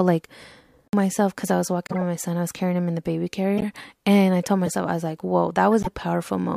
like myself because I was walking with my son. I was carrying him in the baby carrier, and I told myself I was like, "Whoa, that was a powerful